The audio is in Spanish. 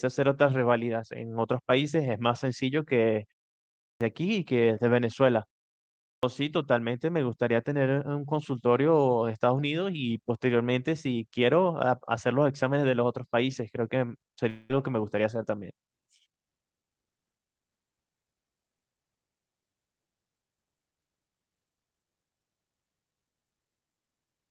hacer otras revalidas en otros países, es más sencillo que, desde aquí y que desde Venezuela. sí, totalmente me gustaría tener un consultorio de Estados Unidos y posteriormente, si quiero, a- hacer los exámenes de los otros países. Creo que sería algo que me gustaría hacer también.